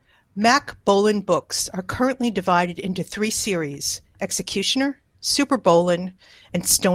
Mack Bolan books are currently divided into three series: Executioner, SuperBolan, and Stony